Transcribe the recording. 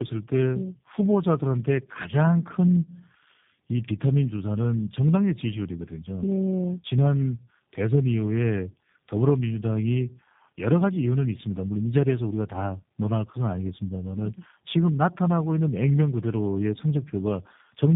있을 때 네. 후보자들한테 가장 큰 이 비타민 주사는 정당의 지지율이거든요. 네. 지난 대선 이후에 더불어민주당이 여러 가지 이유는 있습니다. 물론 이 자리에서 우리가 다 논할 것은 아니겠습니다만은 지금 나타나고 있는 액면 그대로의 성적표가 정당